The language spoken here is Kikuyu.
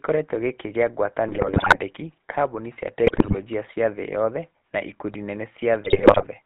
gĩkoretwo gĩkĩgĩa ngwatanĩro na aandĩki, kambuni cia tekinoronjĩ cia thĩ yothe, na ikundi nene cia thĩ yothe.